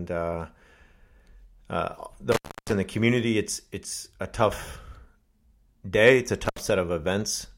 uh, those in the community, it's it's a tough day. It's a tough set of events.